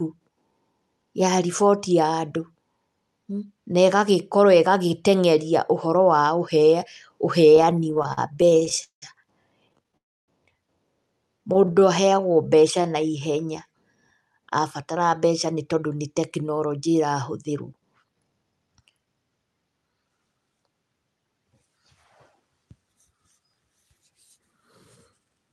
ya riboti ya andũ na ĩgagĩkorwo ĩgagĩtengeria ũhoro wa ũheani wa mbeca. Mũndũ aheagwo mbeca naihenya abatara mbeca nĩ tondũ nĩ tekinoronjĩ ĩrahũthĩrwo....